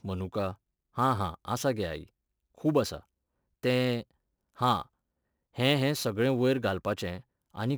मनुका, हां हां आसा गे आई, खूब आसा. तें.. हां.. हें हें सगळें वयर घालपाचें आनीक